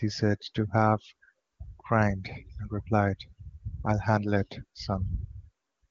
he is said to have grinned and replied, I'll handle it, son.